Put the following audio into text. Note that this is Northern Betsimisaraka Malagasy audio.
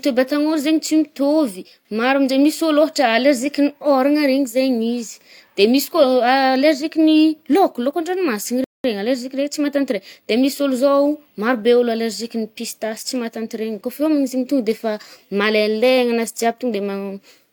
toe-batan’ôlo zaigny tsy mitôvy ih, maro aminje, misy ôlo ôhatra alerizikin’ny ôragna regny zaigny izy. De misy koà alerizikin’ny lôko, lôkon-dragnomasina regny, aleriziky re tsy matanty re. De misy olo zao maro be ôlo alerizikin’ny pistasy, tsy matanty regny koà fô manô zigny to ndefa malaile anazy jiaby to nde man-